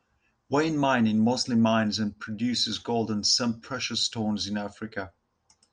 Wayne Mining mostly mines and produces gold and some precious stones in Africa.